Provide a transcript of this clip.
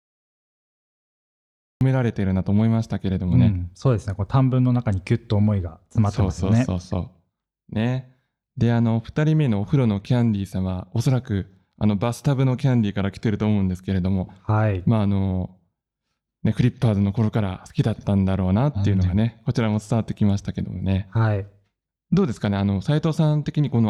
められてるなと思いましたけれどもね。うん、そうですね。こう短文の中にキュッと思いが詰まってますね。そうそうそうそう。ね。で、あの、2人目のお風呂のキャンディーさんは、おそらく、あの、バスタブのキャンディーから来てると思うんですけれども、はい。まあ、あの、ね、クリッパーズの頃から好きだったんだろうなっていうのがね、こちらも伝わってきましたけどもね。はい。どうですかね、あの、斎藤さん的にこの